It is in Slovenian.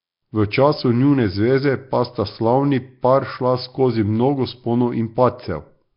V času njune zveze pa sta slavni par šla skozi mnogo vzponov in padcev.